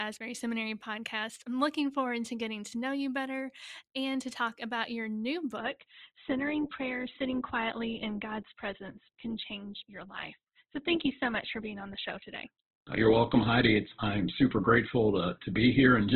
Asbury Seminary podcast. I'm looking forward to getting to know you better and to talk about your new book, Centering Prayer, Sitting Quietly in God's Presence Can Change Your Life. So, thank you so much for being on the show today. Uh, you're welcome, Heidi. It's I'm super grateful to, to be here, and